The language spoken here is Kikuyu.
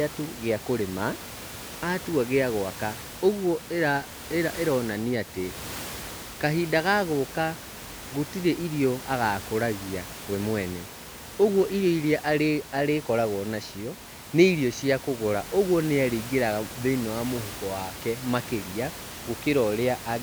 tu gĩa kũrĩma atua gĩa gwaka, ũguo ĩronania atĩ kahinda gagũka gũtirĩ irio agakũragia we mwene. Ũguo irio iria arĩkoragwo nacio nĩ irio cia kũgũra, ũguo nĩarĩingĩraga thĩiniĩ wa mũhuko wake makĩria gũkĩra ũrĩa